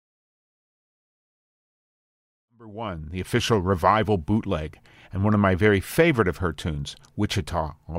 Welch from her recording Boots Number One, the official revival bootleg and one of my very favorite of her tunes, Wichita, all